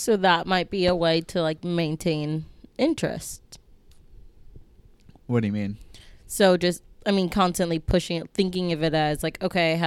So that might be a way to like maintain interest. What do you mean? So just I mean, constantly pushing it, thinking of it as like, okay, I have